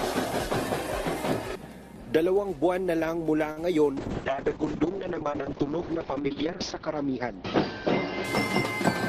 Dalawang buwan na lang mula ngayon, dadagundong na naman ang tunog na pamilyar sa karamihan.